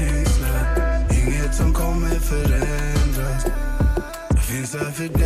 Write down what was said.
fängslad Inget som kommer förändras reser för